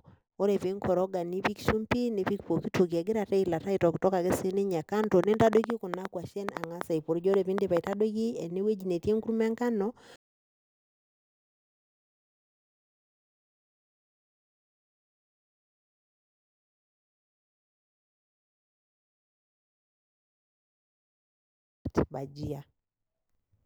ore pee inkoroga nipik shumpi, nipik pooki toki egira taa eilata aitokitok ake sii ninye ake kando, nintadoiki Kuna kwashen angas aipurj, ore pee iidip aitadoiki ne wueji netii enkurama enkanobhajia